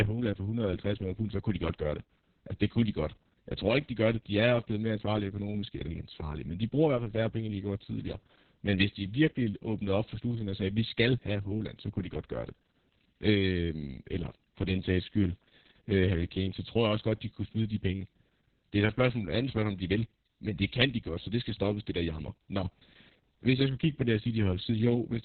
Holland for 150 millioner pund, så kunne de godt gøre det. Altså, det kunne de godt. Jeg tror ikke, de gør det. De er også blevet mere ansvarlige økonomisk, eller ikke ansvarlige, men de bruger i hvert fald færre penge, end de har gjort tidligere. Men hvis de virkelig åbnede op for sluserne og sagde, at vi skal have Holland, så kunne de godt gøre det. Øh, eller for den sags skyld, øh, Harry Kane, så tror jeg også godt, de kunne smide de penge. Det er så et spørgsmål, et andet spørgsmål, om de vil. Men det kan de godt, så det skal stoppes, det der jammer. Nå, hvis jeg skulle kigge på det her City-hold, så jo, hvis